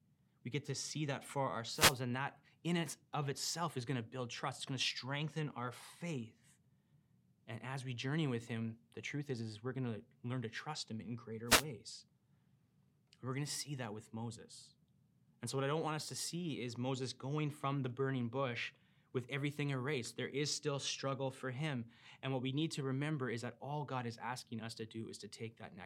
We get to see that for ourselves, and that in and of itself is going to build trust. It's going to strengthen our faith. And as we journey with Him, the truth is, is we're going to learn to trust Him in greater ways. We're going to see that with Moses. And so, what I don't want us to see is Moses going from the burning bush with everything erased. There is still struggle for him. And what we need to remember is that all God is asking us to do is to take that next